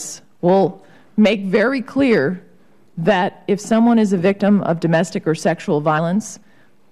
will make very clear that if someone is a victim of domestic or sexual violence,